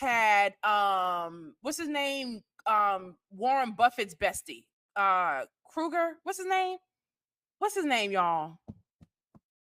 had um, what's his name? um Warren Buffett's bestie, uh Kruger. What's his name? What's his name, y'all?